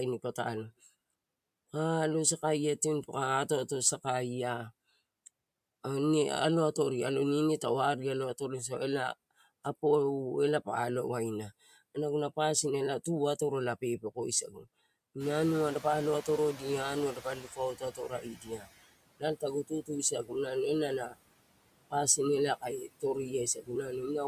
kain patalo. Paka aio sakai tioni paka atoatosakaia, aloatoria alon ine tau ari atoroisau, elae apou elapa alowaina inau aguna pasin elae tu atorola pepekoisagu ini anua dapa aio atorodia anua dapa lukauto atorodia, nalo tagu tutusagu nalo elae na pasin elae kae torisagu, nalo inauba